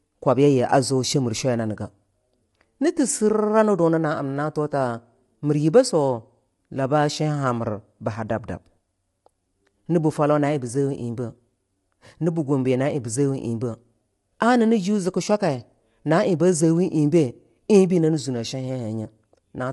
kwabyayi zu shemir shwayaniga ni thi sirrah nii duni naam na na thuta mirybbe swo laba shenhamir baha dab-dab nii buh falau na eing bii ze wung eing beh, nii bu gombe na eing bii zewuin eingbe ana ni zu ziki shwake na eing ba zewun eingbe eingbe nani zuneh shenhehanye.